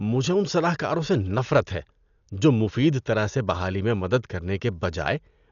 مجھے ان صلاح کاروں سے نفرت ہے جو مفید طرح سے بحالی میں مدد کرنے کے بجائے